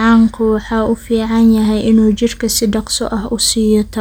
macaanku waxa uu u fiican yahay in uu jidhka si dhakhso ah u siiyo